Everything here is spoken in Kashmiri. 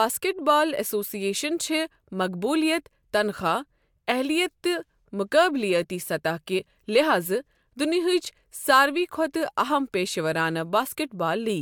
باسکٮ۪ٹ بال ایسوسِشن چھےٚ مقبولیت، تنخواہ، اہلِیت تہٕ مقابلیٲتی سطح کہِ لحاظٕ دنیاہٕچ ساروٕے کھۄتہٕ اہم پیشورانہٕ باسکٮ۪ٹ بال لیگ